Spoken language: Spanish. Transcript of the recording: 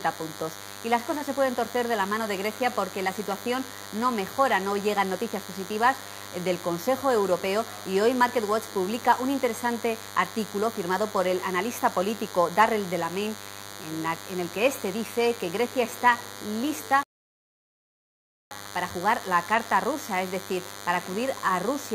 puntos. Y las cosas se pueden torcer de la mano de Grecia porque la situación no mejora, no llegan noticias positivas eh, del Consejo Europeo y hoy Market Watch publica un interesante artículo firmado por el analista político Darrell Delamain en, el que este dice que Grecia está lista para jugar la carta rusa, es decir, para acudir a Rusia